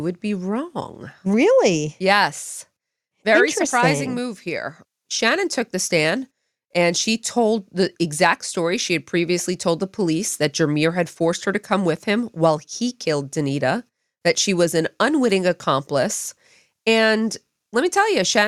would be wrong. Really? Yes. Very surprising move here. Shannon took the stand and she told the exact story she had previously told the police that Jameer had forced her to come with him while he killed Denita, that she was an unwitting accomplice, and let me tell you, Shannon